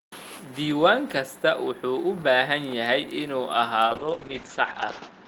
Diiwaan kastaa wuxuu u baahan yahay inuu ahaado mid sax ah.